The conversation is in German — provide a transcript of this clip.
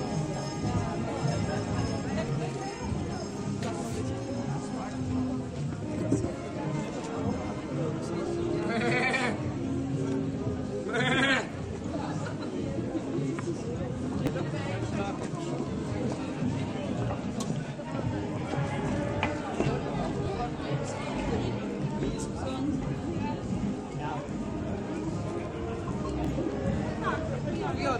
Jörg,